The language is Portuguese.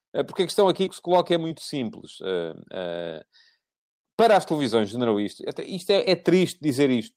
Porque a questão aqui que se coloca é muito simples. para as televisões generalistas, isto é, é triste dizer isto,